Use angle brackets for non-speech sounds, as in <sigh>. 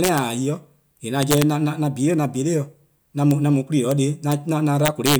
dele-eh :ta 'de yi :yee' <hesitation> 'an 'jeh 'an 'kpa nor 'an 'kpa nor, <hesitation> 'am mu 'kwla+-dih, 'an 'dba :keloo' 'an plo-or